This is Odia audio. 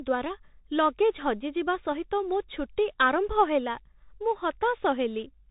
ଦ୍ୱାରା ଲଗେଜ୍ ହଜିଯିବା ସହିତ ମୋ ଛୁଟି ଆରମ୍ଭ ହେଲା, ମୁଁ ହତାଶ ହେଲି।